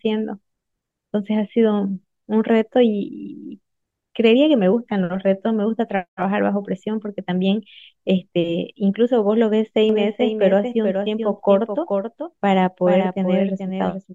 haciendo. Entonces ha sido un, un reto y, creería que me gustan los retos, me gusta tra- trabajar bajo presión porque también, este, incluso vos lo ves seis meses, pero ha sido un tiempo corto para poder tener el resultado